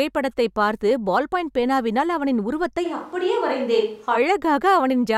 புகைப்படத்தைப் பார்த்து, ball point பேனாவினால் அவனின் உருவத்தை அப்படியே வரைந்தேன். அழகாக அவனின்